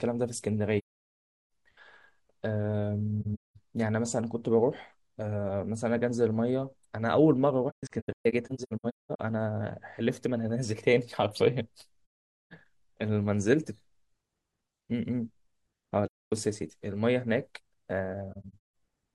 الكلام ده في اسكندريه أم، يعني مثلا كنت بروح أه، مثلا اجي انزل الميه انا اول مره رحت اسكندريه جيت انزل الميه انا حلفت ما انا نازل تاني حرفيا أنا لما نزلت م- م. هقول بص يا سيدي الميه هناك أه،